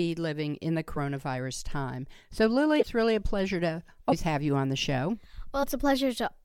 be living in the coronavirus time. So, Lily, it's really a pleasure to always have you on the show. Well, it's a pleasure to